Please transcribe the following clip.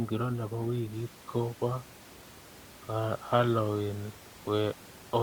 ngiro nebo wiikit ko ba halowin we